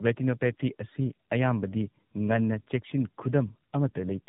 Retinopathy ꯑꯁꯤ ꯑꯌꯥꯝꯕꯗꯤ ꯉꯟꯅ ꯆꯦꯛꯁꯤꯟ ꯈꯨꯗꯝ ꯑꯃꯠꯇ ꯂꯩꯇꯦ꯫